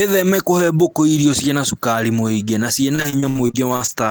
Wĩtheme kũhe mbũkũ irio ciĩna cukari mũingĩ na ciĩna hinya mũingĩ wa